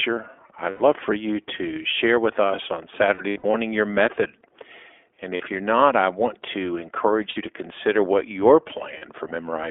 I'd love for you to share with us on Saturday morning your method. And if you're not, I want to encourage you to consider what your plan for memorizing